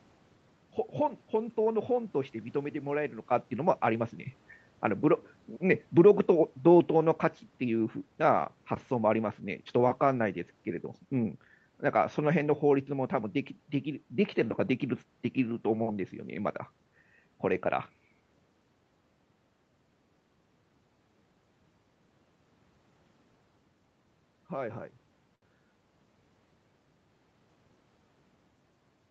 ほ本、本当の本として認めてもらえるのかっていうのもありますね。あのブロ、ね、ブログと同等の価値っていうふうな発想もありますね。ちょっとわかんないですけれど。うん。なんか、その辺の法律も多分でき、できる、できてるのかできる、できると思うんですよね、まだ。これから。はいはい。